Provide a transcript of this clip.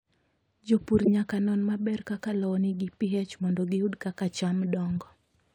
Jopur nyaka non maber kaka lowo nigi pH mondo giyud kaka cham dongo.